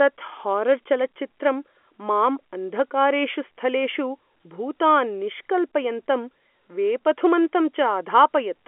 तत् हारर् चलच्चित्रं माम् अन्धकारेषु स्थलेषु भूतान् निष्कल्पयन्तं वेपथुमन्तं च आधापयत्।